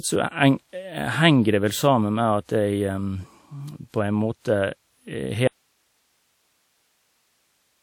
så eng henger det vel sammen med at jeg på en måte har ifra.